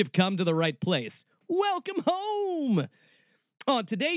you've come to the right place. Welcome home! On today's